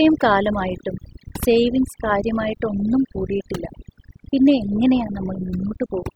കാലം ആയിട്ടും സേവിങ്സ് കാര്യമായിട്ട് ഒന്നും കൂടിയിട്ടില്ല; പിന്നെ എങ്ങനെയാ നമ്മൾ മുന്നോട്ട് പോവുക?